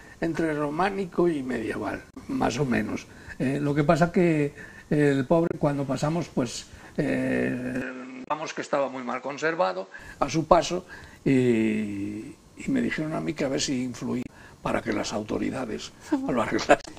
entre románico y medieval, más o menos. Eh, lo que pasa que el pobre, cuando pasamos, pues eh, comprobamos que estaba muy mal conservado a su paso y me dijeron a mí que a ver si influía para que las autoridades lo arreglasen.